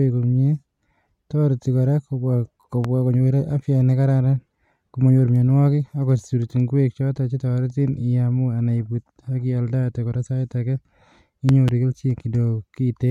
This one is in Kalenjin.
koruut komie, toretii kora konyoor afyaa nekararan komonyoor mionwogik. Ak kobwa ingwek choton chekororom chekiome anan kealdat kora saitage, inyoru kelchiin kitten